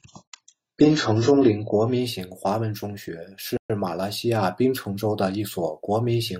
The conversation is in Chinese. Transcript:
槟城锺灵国民型华文中学是马来西亚槟城州的一所国民型